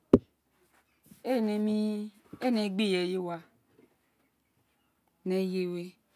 éè nemi gbí ireye wa ní eye wé